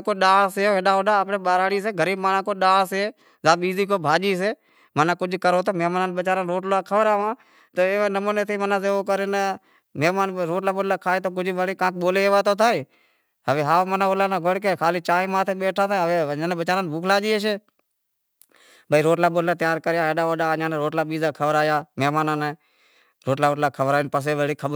کو ڈانہن سے گریب مانڑوں یا بیزی کو بھاجی سے تاں کجھ کرو تو مہمان وچاراں ناں کجھ روٹلا کھاوراڑاںتو ایوے نمونے سیں زیوو کر مہمان روٹلا بوٹلا کھائیں تو کجھ وڑی کاہنک بولوے جیہڑا تو تھیں، ہوے رگو چانہیں ماتھے بیٹھا سے وچاراں ناں بوکھ لاگی شے۔ بھئی روٹلا بوٹلا تیار کریا ہیڈاں ہوڈاںایئاں ناں روٹلا بیزا کھاورایا مہماناں نیں روٹلا بوٹلا کھورائے پسے وڑے خبروں